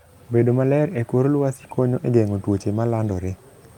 Bedo maler e kor lwasi konyo e geng'o tuoche ma landore.